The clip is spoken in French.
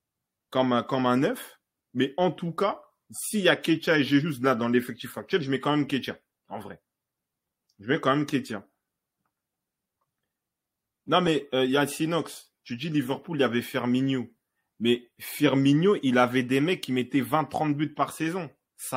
comme comme un neuf. Mais en tout cas, s'il y a Ketia et Jésus là dans l'effectif actuel, je mets quand même Ketia, en vrai. Je mets quand même Ketia. Non, mais il euh, y Sinox. Tu dis Liverpool, il y avait Firmino. Mais Firmino, il avait des mecs qui mettaient 20-30 buts par saison. Ça,